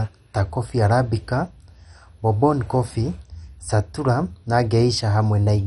ta coffee arabica, bourbon coffee, caturra na Geisha hamwe na